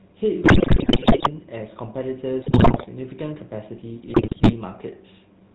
headwinds remain as competitors mount significant capacity in key markets